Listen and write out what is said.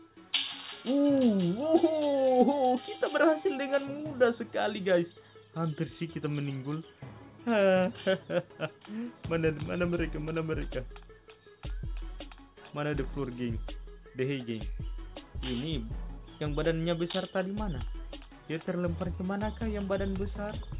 Uh, uh, kita berhasil dengan mudah sekali guys. Hampir sih kita meninggul. mana mana mereka? Mana mereka? mana the floor The hey geng ini yang badannya besar tadi mana dia terlempar kemanakah yang badan besar